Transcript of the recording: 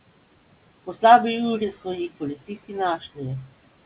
Po slabi uri so jih policisti našli.